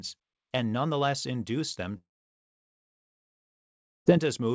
and nonetheless induced them Cintas moved